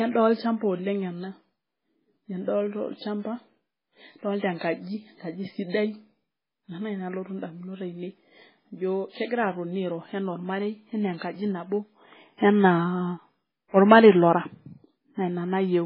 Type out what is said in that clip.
endaa olchamba oleng ena adolita enkaji enkaji sidai ore enakotu indamunot ainei kegira atoni airo ena ormarei enaa enkaji nabo enaa ormarei lora naa ina loyieunou